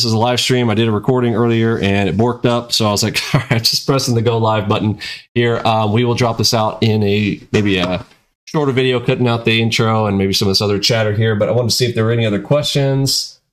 as a live stream. I did a recording earlier and it borked up. So I was like, all right, just pressing the go live button here. Uh, we will drop this out in a, maybe a, shorter video cutting out the intro and maybe some of this other chatter here, but I wanted to see if there were any other questions.